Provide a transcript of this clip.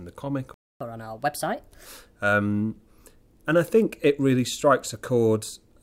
the comic or on our website. Um, and I think it really strikes a chord